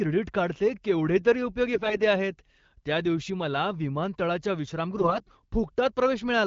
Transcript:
Credit कार्डचे केवढे तरी उपयोगी फायदे आहेत. त्यादिवशी मला विमानतळाच्या विश्रामगृहात फुकटात प्रवेश मिळाला.